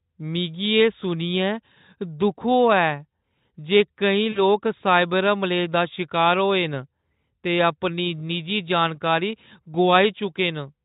मिगी एह् सुनियै दुख होआ ऐ जे केईं लोक साइबर हमलें दा शिकार होए न ते अपनी निजी जानकारी गोआई चुके न।